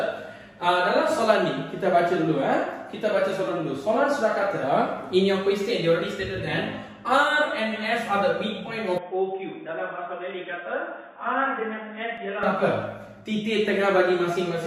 uh, dalam soalan ni kita baca dulu Eh? Kita baca soalan dulu. Soalan sudah kata, in your question, you already stated that eh? R and S are the midpoint of OQ. Dalam bahasa Melayu kata, R dengan S ialah apa? titik tengah bagi masing-masing